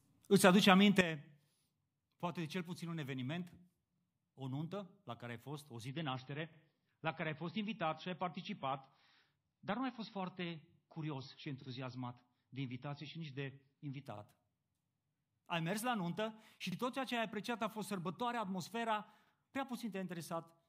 Îți aduce aminte, poate de cel puțin un eveniment, o nuntă la care ai fost, o zi de naștere, la care ai fost invitat și ai participat, dar nu ai fost foarte curios și entuziasmat de invitație și nici de invitat. Ai mers la nuntă și tot ceea ce ai apreciat a fost sărbătoarea, atmosfera, prea puțin te-a interesat de